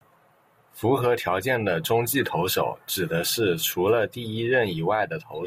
符合条件的中继投手指的是除了第一任以外的投